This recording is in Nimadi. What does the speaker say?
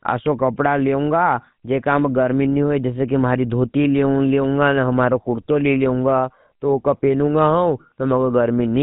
अशो कपड़ा लेओंगा, जेका हम घर्मी नहीं होईज। जैसे कि मारी धोती लेओंगा, नहीं हमारे कुर्तोली लेओंगा। तो उका पेनुंगा हम, तो मेरे घर